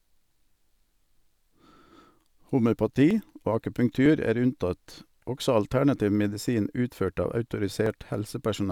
Homøopati og akupunktur er unntatt, også alternativ medisin utført av autorisert helsepersonell.